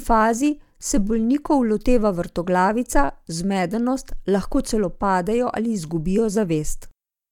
fazi se bolnikov loteva vrtoglavica, zmedenost, lahko celo padejo ali izgubijo zavest.